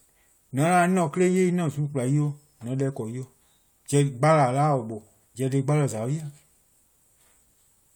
:mor :on 'da 'on se 'kle 'ye 'i 'on :se-' zuu kplan 'i 'o :yee' :on :se-' deh :korn 'i 'o. Pobo 'o gbalor :or 'da :or :bo-a', pobo: deh gbalor :za-a ya,